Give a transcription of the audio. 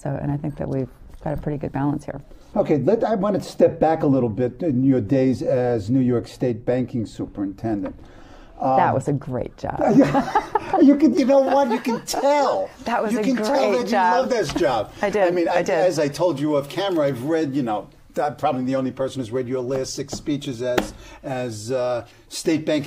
So, and I think that we've got a pretty good balance here. Okay, let, I want to step back a little bit in your days as New York State banking superintendent. Um, that was a great job. you can, you know what? You can tell. That was you a can great tell that job. You love this job. I did. I mean, I, I did. as I told you off camera, I've read, you know, I'm probably the only person who's read your last six speeches as as uh, state banking